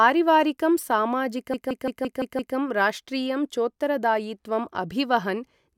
पारिवारिकं सामाजिकं राष्ट्रियं चोत्तरदायित्वम् अभिवहन्